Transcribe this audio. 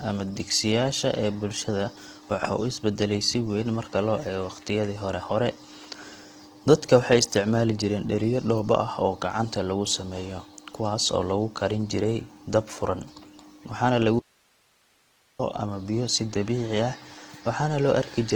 ama digsiyaasha ee bulshada waxaa uu isbeddelay si weyn marka loo eego waqtiyadii hore. Hore, dadka waxay isticmaali jireen dhariyo dhoobo ah oo gacanta lagu sameeyo, kuwaas oo lagu karin jiray dab furan. Waxaana lagu ama biyo si dabiici ah, waxaana loo arki